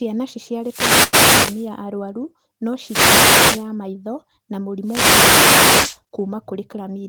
Ciana ciciarĩtwo nĩ atumia arwaru no cigĩe mĩrimũ ya maitho na mũrimũ wa niumonia kuma kũrĩ chlamydia.